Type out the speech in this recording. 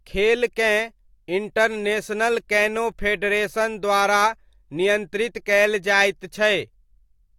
खेलकेँ international canoe federation द्वारा नियन्त्रित कयल जायत छै।